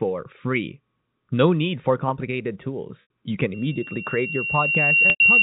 for free. No need for complicated tools. You can immediately create your podcast and